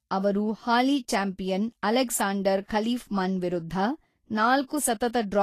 ಅವರು ಹಾಲಿ champion Alexander Khalifman ವಿರುದ್ಧ ನಾಲ್ಕು ಸತತ